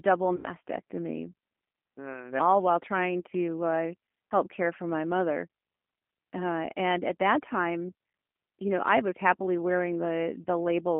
double mastectomy. Mm, all while trying to uh, help care for my mother. Uh, and at that time, you know, I was happily wearing the the label